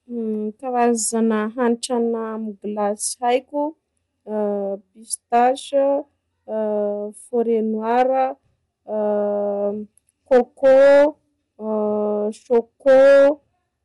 Karazana hanitrana mo- gilasy haiko: pistache, foret noir, côcô, choco,